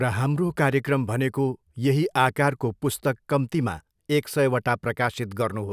र हाम्रो कार्यक्रम भनेको यही आकारको पुस्तक कम्तीमा एक सयवटा प्रकाशित गर्नु